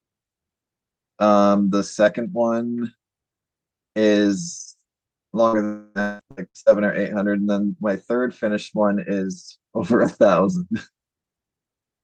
Um, the second one is longer that, like seven or eight hundred. And then my third finished one is over a thousand.